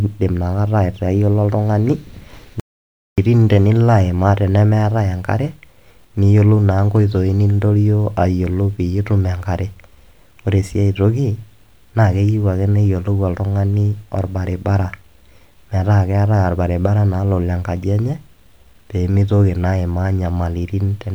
indim atayiolo oltungani nyamalitin nilo aimaa tenemeetae enkare niyiolou naa nkioi niimaa pee itum enkare, ore ae toki naa keyieu ake niyiolou oltungani tenaa keetae olbaribara metaa keetae olbaribara naa lolo enkaji enye pee meitoki naa aimaa nyamalitin